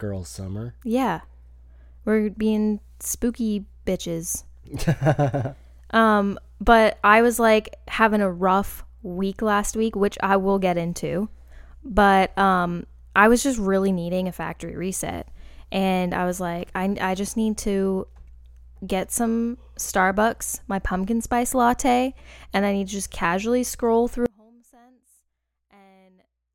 girl summer. Yeah. We're being spooky bitches. Um, but I was like having a rough week last week, which I will get into. But um, I was just really needing a factory reset. And I was like, I, I just need to get some Starbucks, my pumpkin spice latte, and I need to just casually scroll through